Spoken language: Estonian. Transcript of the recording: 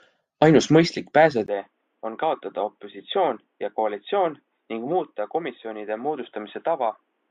Ainus mõistlik pääsetee on kaotada opositsioon ja koalitsioon ning muuta komisjonide moodustamise tava.